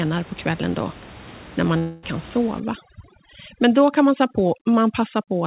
på kvällen då, när man kan sova. Men då kan man, på, man passa på att